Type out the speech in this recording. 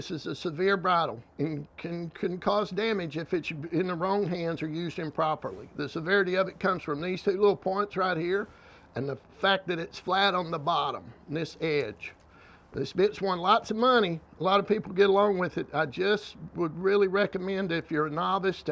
is a severe bridle and can, can cause damage if it's in the wrong hands or used improperly. The severity of it comes from these two little points right here and the fact that it's flat on the bottom, this edge. This bit's won lots of money. A lot of people get along with it. I just would really recommend if you're a novice to